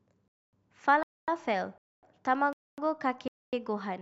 Falafel Tamago Kake Gohan